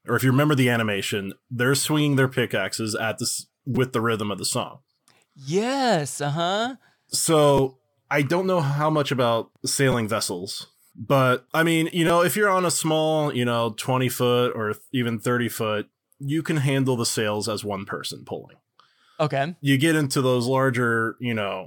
or if you remember the animation, they're swinging their pickaxes at this with the rhythm of the song. Yes. Uh huh. So I don't know how much about sailing vessels, but I mean, you know, if you're on a small, you know, twenty foot or even thirty foot, you can handle the sails as one person pulling. Okay. You get into those larger, you know,